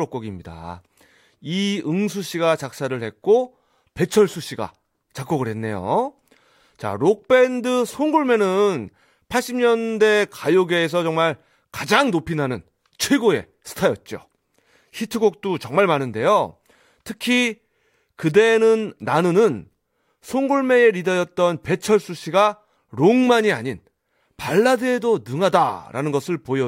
수록곡입니다. 이응수 씨가 작사를 했고, 배철수 씨가 작곡을 했네요. 자, 록밴드 송골매는 80년대 가요계에서 정말 가장 높이 나는 최고의 스타였죠. 히트곡도 정말 많은데요. 특히 그대는 나누는 송골매의 리더였던 배철수 씨가 록만이 아닌 발라드에도 능하다라는 것을 보여준